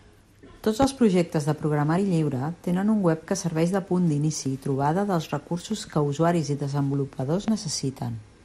Tots els projectes de programari lliure tenen un web que serveix de punt d'inici i trobada dels recursos que usuaris i desenvolupadors necessiten.